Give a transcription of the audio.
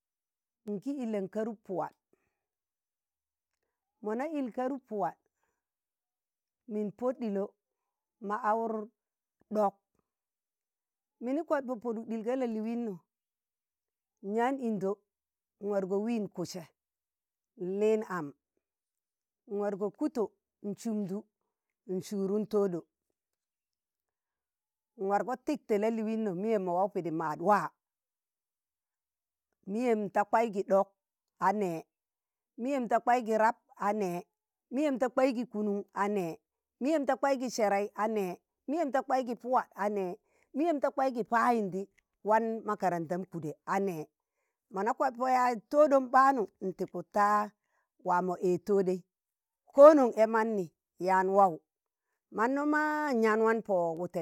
nkị ịlẹn karup puwa, mọna ịl karup puwa, min pụd ɗịlọ ma awụr ɗọk, mịnị kwad pọ pụdụk ɗịl ga lalịịnọ yaam ịndọ n wargọ wị n kụsẹ, n lịin am n wargọ kụtu nsụndụ n sụrụn tọɗọ n wargọ tịktẹ lalịịnọ mịyẹm mọ waw pịdị maad wa, mịyẹm ta kwaịgị ɗọk a nẹẹ, mịyẹm da kwaikị rap anẹẹ, mịyẹm da kwagi kunun anee,, miyen da kwaigi sẹrịẹị anẹẹ mịyẹm da kwaigị puwa anẹẹ, mịyẹm da kwaigị payịndị wan makarantam kuɗe a nẹẹ, mọna kwad pọ yaaj tọdọm ɓạanụ, ntịkụd ta wa mọ ẹẹz tọdọi, ko nong ee manni yaan waw manno ma nyan wan po wuten